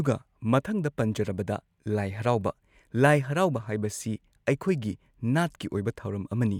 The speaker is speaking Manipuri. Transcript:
ꯑꯗꯨꯒ ꯃꯊꯪꯗ ꯄꯟꯖꯔꯕꯗ ꯂꯥꯏ ꯍꯔꯥꯎꯕ, ꯂꯥꯏ ꯍꯔꯥꯎꯕ ꯍꯥꯏꯕꯁꯤ ꯑꯩꯈꯣꯏꯒꯤ ꯅꯥꯠꯀꯤ ꯑꯣꯏꯕ ꯊꯧꯔꯝ ꯑꯃꯅꯤ꯫